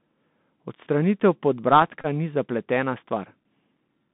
Odstranitev podbradka ni zapletena stvar.